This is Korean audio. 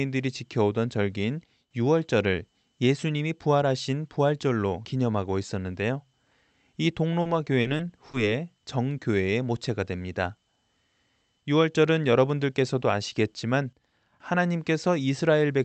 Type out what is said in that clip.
유대인들이 지켜오던 절기인 유월절을 예수님이 부활하신 부활절로 기념하고 있었는데요. 이 동로마 교회는 후에 정교회의 모체가 됩니다. 유월절은 여러분들께서도 아시겠지만 하나님께서 이스라엘